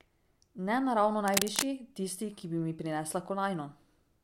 Ne na ravno najvišji, tisti, ki bi mi prinesla kolajno ...